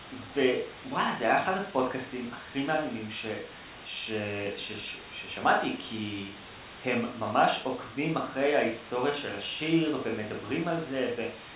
ווואלה, זה היה אחד הפודקאסטים הכי מעניינים ש, ש, ש, ש, ששמעתי, כי הם ממש עוקבים אחרי ההיסטוריה של השיר ומדברים על זה, ו...